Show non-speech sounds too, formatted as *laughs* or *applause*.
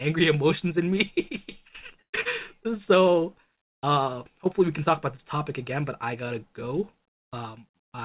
angry emotions in me. *laughs* so uh hopefully we can talk about this topic again, but I gotta go. Um I